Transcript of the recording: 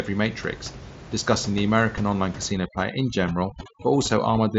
EveryMatrix, discussing the American online casino player in general, but also Armadillo's